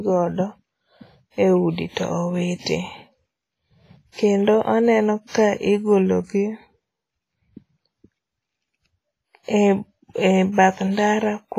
godo e udi to owito. Kendo aneno ka igolo gi e bath ndara